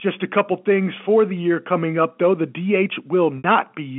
Just a couple things for the year coming up, though. The DH will not be